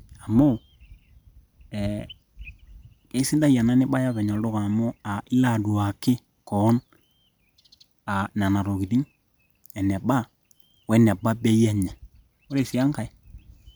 amu ee kesidai ena nibaya olduka amu ilo aduaki kewon aa nena tokitin eneba weneba bei enye ore sii enkae